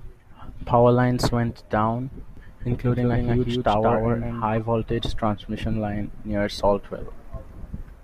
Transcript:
Power lines went down, including a huge tower and high-voltage transmission line near Saltwell.